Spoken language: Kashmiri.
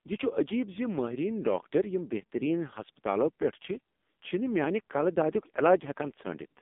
یہ چھ عجیب ز مٲہرین ڈاکٹر یِم بہترین ہسپتالو پیٹھ چِھ، چھنہٕ میانِہ کَلہٕ دادِیُک علاج ہیکان ژھٲنڑِتھ۔